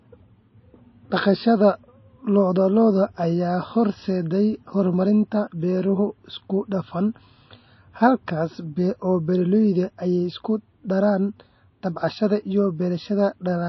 Dhaqashada lo'da lo'da ayaa horseeday horumarinta beero isku dhafan, halkaas oo beeraleydu ay isku daraan tabcashada iyo beerashada